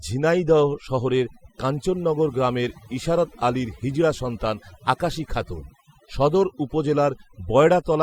ঝিনাইদহ শহরের কাঞ্চননগর গ্রামের ইসারত আলীর হিজড়া সন্তান আকাশী খাতুন, সদর উপজেলার বয়ড়াতলা